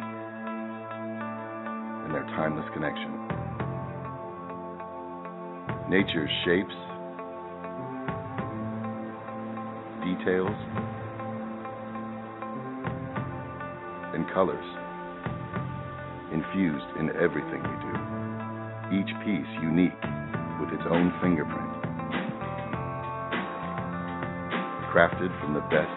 and their timeless connection. Nature's shapes, details, colors, infused in everything we do, each piece unique with its own fingerprint, crafted from the best